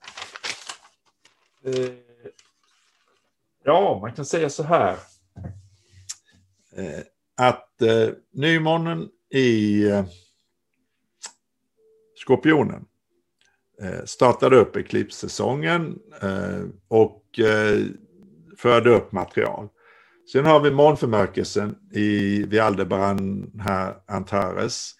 Eh, ja, man kan säga så här. Eh, att eh, nymånen i eh, Skorpionen eh, startade upp eklipssäsongen eh, och förde upp material. Sen har vi månförmörkelsen i, vid Aldebaran här, Antares